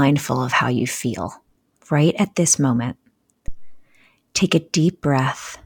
mindful of how you feel right at this moment. Take a deep breath.